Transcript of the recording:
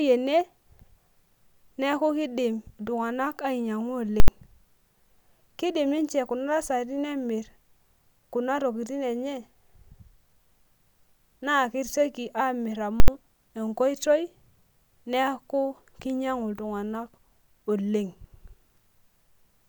ene neeku kidim iltunganak ainyiangu oleng. kidim ninche, Kuna tasati nemir Kuna tokitin enye, naa kesioki Aamir amu enkoitoi neeku kinyiang'u iltunganak oleng.